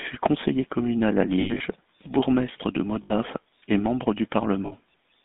fut conseiller communal à Liège, bourgmestre de Modave et membre du parlement.